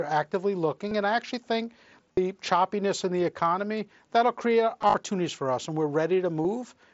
actively looking. And I actually think the choppiness in the economy that'll create opportunities for us, and we're ready to move